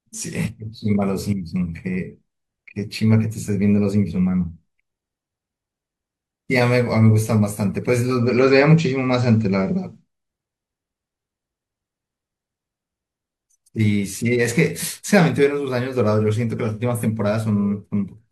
Sí, Qué chimba los Simpson, qué, qué chimba que te estés viendo los Simpson, mano. Y a mí, a mí me gustan bastante. Pues los, los veía muchísimo más antes, la verdad. Y sí, es que sí, también tuvieron sus años dorados. Yo siento que las últimas temporadas son, son un poquito